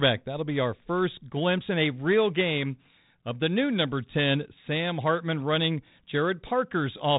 That'll be our first glimpse in a real game of the new number 10, Sam Hartman running Gerad Parker's